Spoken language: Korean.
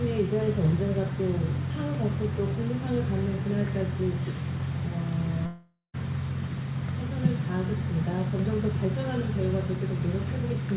이 자리에서 언젠가 또 상을 받고 또 공로상을 받는 그날까지 어, 최선을 다하겠습니다. 점점 더 발전하는 배우가 되도록 노력해보겠습니다.